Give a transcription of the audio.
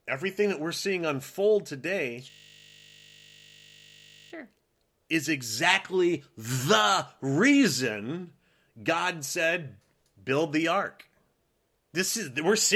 everything that we're seeing unfold today sure. is exactly the reason God said, "Build the ark." This is we're